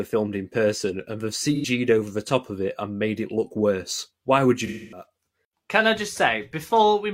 filmed in person and they've CG'd over the top of it and made it look worse. Why would you Can I just say, before we